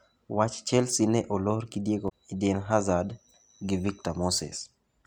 Wach Chelsea ne olor gi Diego Eden Hazard gi Victor Moses.